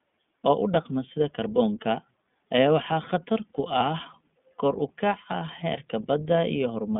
oo u dhaqma sida kaarboonka, ayaa waxaa khatar ku ah kor u kaca heerka badda iyo horumarka